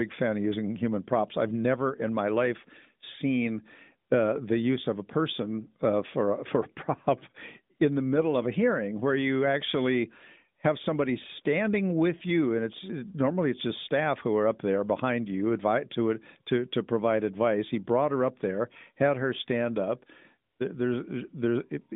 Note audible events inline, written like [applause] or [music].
big fan of using human props. I've never in my life seen uh, the use of a person uh, for a, [laughs] for a prop in the middle of a hearing where you actually have somebody standing with you, and it's normally it's just staff who are up there behind you, advise to to to provide advice. He brought her up there, had her stand up. There's there's if,